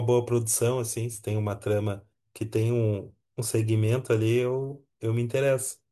boa produção, assim, se tem uma trama que tem um, um segmento ali, eu, eu me interesso.